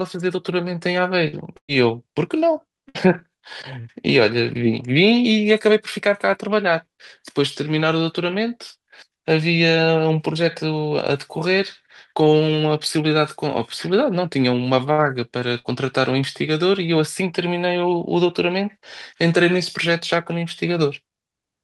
fazer doutoramento em Aveiro. E eu, por que não? E olha, vim, vim e acabei por ficar cá a trabalhar. Depois de terminar o doutoramento, havia um projeto a decorrer com a possibilidade, com, a possibilidade não, tinha uma vaga para contratar um investigador e eu assim que terminei o, o doutoramento, entrei nesse projeto já como investigador.